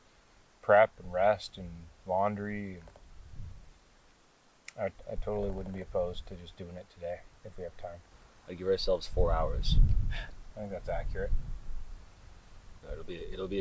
prep and rest and laundry and I, I totally wouldn't be opposed to just doing it today if we have time. I give ourselves four hours. I think that's accurate. Uh, it'll be it'll be